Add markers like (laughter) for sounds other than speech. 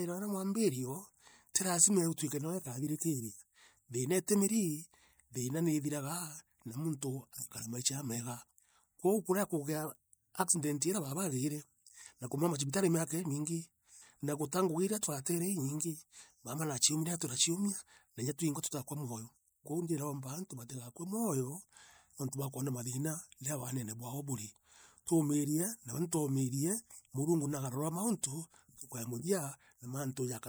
area mwaambiirio, ti lazima itwike nooyo ikathirikiria, thiina iti mirii, thiina niithiraga, na muntu aakara maisha aamega. Kwou kugea accident iria baaba aagiire, na kumaama cibitari miaka iimingi, na guta ngugi irea twaatere iinyiingi, maama naachiumirie, turachiumia, na inya twiingwa tutaakua moyo. Kwou ndiiromba aantu batigakue moyo, nontu bwa kwona mathiina riria wanene bwao burii. Tuumirie, (unintelligible) tuumirie, Murungu naagaruraa mauntu, ntuku e muthia na maantu jaakara